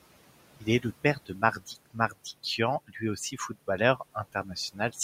Il est le père de Mardik Mardikian, lui aussi footballeur international